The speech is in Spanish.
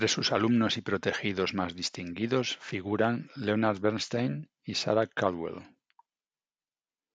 sus alumnos y protegidos más distinguidos figuran Leonard Bernstein y Sarah Caldwell.